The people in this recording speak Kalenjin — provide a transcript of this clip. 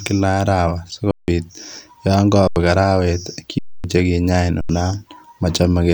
kila arawa sikobit yon kobek arawet kimuche kinyain anan mochomekee